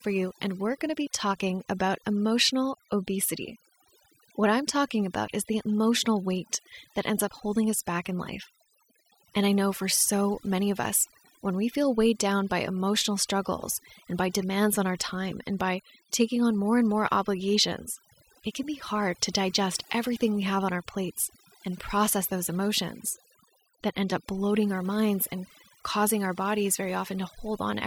for you, and we're going to be talking about emotional obesity. What I'm talking about is the emotional weight that ends up holding us back in life. And I know for so many of us, when we feel weighed down by emotional struggles and by demands on our time and by taking on more and more obligations, it can be hard to digest everything we have on our plates and process those emotions that end up bloating our minds and causing our bodies very often to hold on